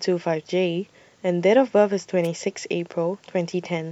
two five J and Date of birth IS twenty six April twenty ten